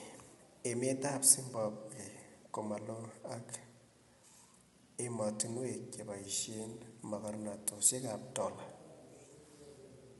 eneet ap zibambwe komaloo ak ematunweek chepoisen mogornatet ap dola